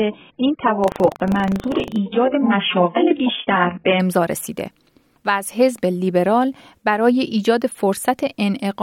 این توافق به منظور ایجاد مشاقل بیشتر به امضا رسیده. و از حزب لیبرال برای ایجاد فرصت انعقاد